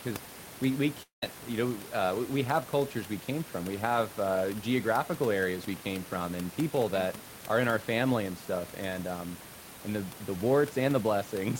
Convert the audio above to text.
uh, we we can't you know uh, we have cultures we came from we have uh, geographical areas we came from and people that mm-hmm. are in our family and stuff and um, and the the warts and the blessings